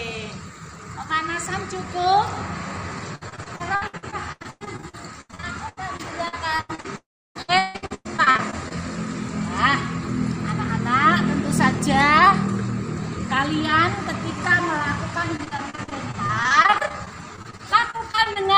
Pemanasan cukup. Sekarang kita akan melakukan gerakan lempar. Nah, anak-anak tentu saja kalian ketika melakukan gerakan lempar lakukan dengan